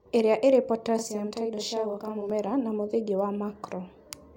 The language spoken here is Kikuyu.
ĩrĩa ĩrĩ potassium ta indo cia gwaka mũmera na mũthingi wa macro